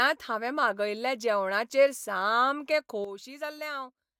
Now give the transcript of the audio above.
हांवें मागयल्ल्या जेवणाचेर सामकें खोशी जाल्लें हांव.